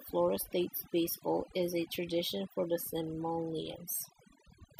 Florida State baseball is a tradition for the Seminoles.